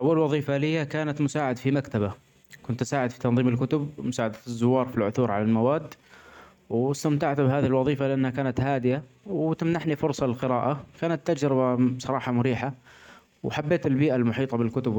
أول وظيفة لي كانت مساعد في مكتبة .كنت أساعد في تنظيم الكتب ،ومساعدة الزوار في العثور علي المواد ،وأستمتعت بهذه الوظيفة ،لأنها كانت هادئة وتمنحني فرصة للقراءة ،كانت تجربة بصراحة مريحة ،وحبيت البيئة المحيطة بالكتب